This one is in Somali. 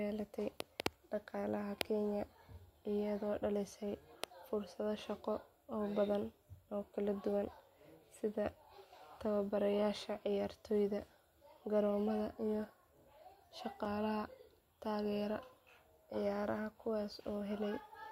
yeelatay dhaqaalaha kenya iyadoo dhalisay fursado shaqo oo badan oo kala duwan sida tababarayaasha ciyaartoyda garoomada iyo shaqaalaha taageera ciyaaraha kuwaas oo helay